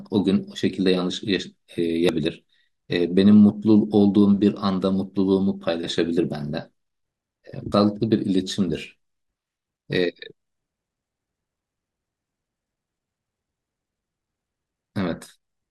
o gün o şekilde yanlış yaş- e, yaklaşabilir. E, benim mutlu olduğum bir anda mutluluğumu paylaşabilir benimle. E, sağlıklı bir iletişimdir. E, evet.